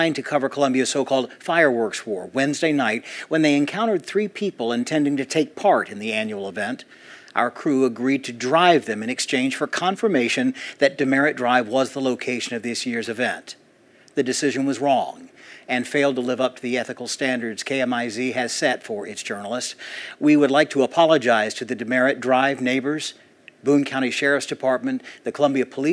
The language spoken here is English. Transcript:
to cover Columbia's so called fireworks war Wednesday night when they encountered three people intending to take part in the annual event. Our crew agreed to drive them in exchange for confirmation that Demerit Drive was the location of this year's event the decision was wrong and failed to live up to the ethical standards KMIZ has set for its journalists. We would like to apologize to the Demerit Drive neighbors, Boone County Sheriff's Department, the Columbia Police